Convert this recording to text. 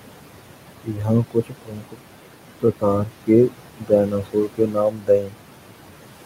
yahaan kuchh pramukh prakaar ke daayanaasor ke naam deye.